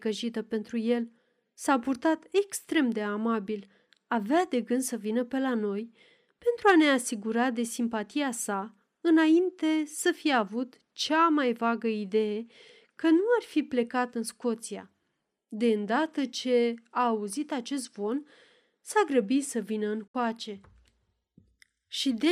necăjită pentru el. S-a purtat extrem de amabil. Avea de gând să vină pe la noi pentru a ne asigura de simpatia sa înainte să fi avut cea mai vagă idee că nu ar fi plecat în Scoția. De îndată ce a auzit acest zvon, s-a grăbit să vină în coace. Și